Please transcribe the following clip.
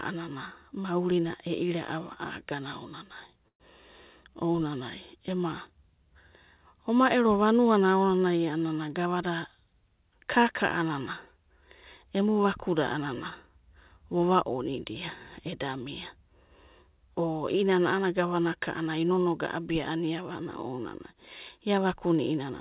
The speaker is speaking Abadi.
a'anana maurina e'ira'ava agana aonanai, ounanai ema, oma ero vanuana aononai a'anana gavada, kaka a'anana, emu vakuda vova onidia, eda mia, o i'inana a'anana gavanaka inonogo a'abia a'aniava ounanai, ai vakuna a'anana